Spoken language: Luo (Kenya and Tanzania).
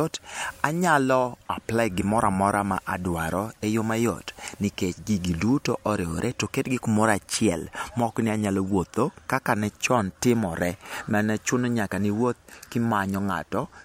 anyalo apply gimoramora ma adwaro e yo mayot. Nikech gigi duto oriwre to oket gi kumoro achiel, mok ni anyalo wuotho kaka ne chon timore, mane chuno ni nyaka niwuoth kimanyo ng'ato